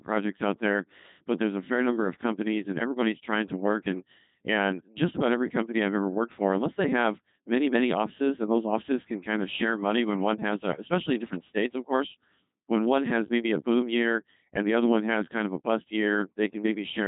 projects out there, but there's a fair number of companies and everybody's trying to work. And, and just about every company I've ever worked for, unless they have many, many offices and those offices can kind of share money when one has a, especially in different states, of course, when one has maybe a boom year and the other one has kind of a bust year, they can maybe share